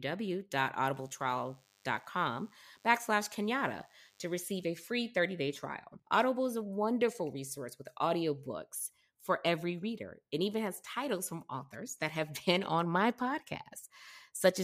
www.audibletrial.com backslash Kenyatta to receive a free 30-day trial. Audible is a wonderful resource with audiobooks for every reader. It even has titles from authors that have been on my podcast, such as